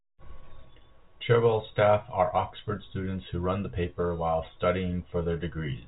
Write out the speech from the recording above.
"Cherwell" staff are Oxford students who run the paper while studying for their degrees.